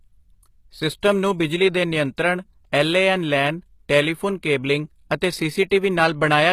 system ਨੂੰ ਬਿਜਲੀ ਦੇ ਨਿਯੰਤਰਣ, ਐੱਲਏਐੱਨ ਲੈਨ, ਟੈਲੀਫ਼ੋਨ ਕੇਬਲਿੰਗ ਅਤੇ ਸੀਸੀਟੀਵੀ ਨਾਲ ਬਣਾਇਆ